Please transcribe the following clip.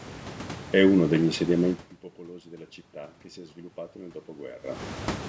È uno degli insediamenti più popolosi della città che si è sviluppato nel dopoguerra.